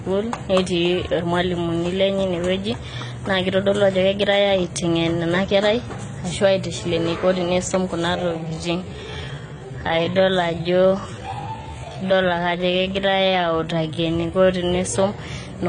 esukuul, netii irmalimuni lenye ine wueji naa keitodolu ajo kegirae aiteng'en ena kerai aashu aitishil eniko tenisum Kuna tokitin aa idol ajo idol ake ajo kegirae autaki eniko tenisum